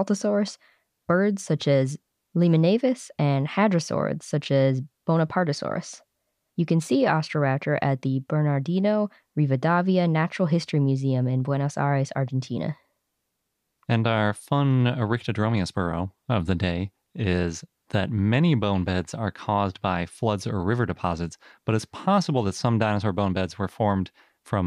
Saltasaurus, birds such as Limenavis, and hadrosaurids, such as Bonapartesaurus. You can see Austroraptor at the Bernardino Rivadavia Natural History Museum in Buenos Aires, Argentina. And our fun Oryctodromeus burrow of the day is that many bone beds are caused by floods or river deposits, but it's possible that some dinosaur bone beds were formed from